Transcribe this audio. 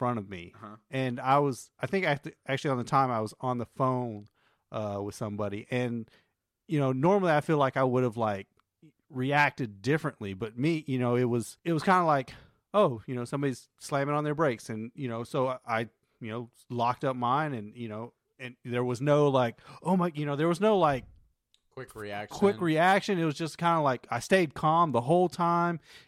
front of me, uh-huh. and I was I think I actually on the time I was on the phone uh, with somebody, and you know normally I feel like I would have like reacted differently, but me you know it was it was kind of like oh you know somebody's slamming on their brakes, and you know so I you know locked up mine, and you know and there was no like oh my you know there was no like quick reaction quick reaction it was just kind of like i stayed calm the whole time